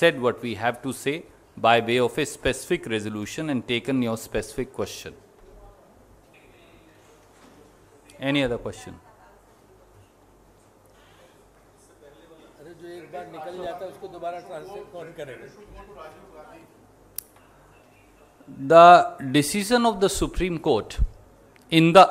said what we have to say by way of a specific resolution and taken your specific question. Any other question? The decision of the Supreme Court in the